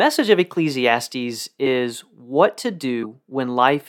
message of Ecclesiastes is what to do when life